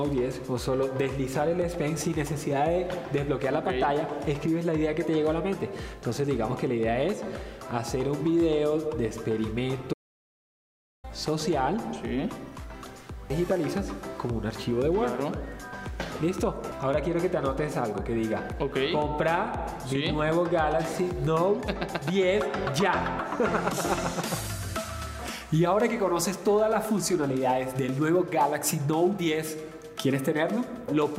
Note 10, o solo deslizar el S sin necesidad de desbloquear la pantalla, escribes la idea que te llegó a la mente. Entonces digamos que la idea es hacer un video de experimento social. Sí. Digitalizas como un archivo de Word. Listo. Ahora quiero que te anotes algo que diga. Ok. compra mi nuevo Galaxy Note 10 ya. Y ahora que conoces todas las funcionalidades del nuevo Galaxy Note 10, ¿quieres tenerlo? Lo